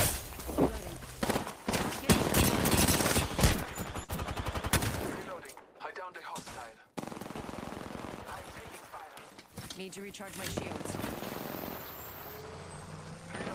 hostile. I'm taking fire. Need to recharge my shields.